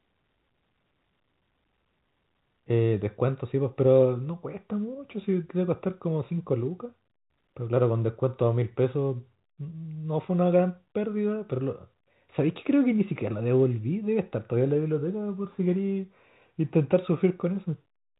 Eh, descuento, sí, pues, pero no cuesta mucho, sí, debe costar como 5 lucas. Pero claro, con descuento a mil pesos mm, no fue una gran pérdida, pero lo... ¿Sabéis que creo que ni siquiera la devolví? Debe estar todavía en la biblioteca por si queréis intentar sufrir con eso.